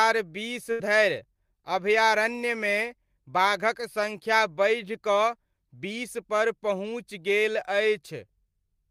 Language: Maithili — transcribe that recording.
बीस धरि अभयारण्यमे बाघक सङ्ख्या बढ़िकऽ बीसपर पहुँचि गेल अछि।